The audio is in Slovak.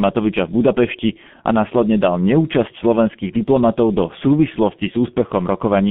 Matoviča v Budapešti a následne dal neúčasť slovenských diplomatov do súvislosti s úspechom rokovaní